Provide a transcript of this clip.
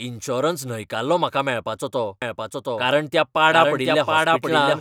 insurance न्हयकारलो म्हाका मेळपाचो तो, कारण त्या पाडा पडिल्ल्या हॉस्पिटलान